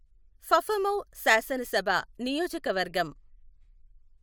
ఫఫమౌ శాసనసభ నియోజకవర్గం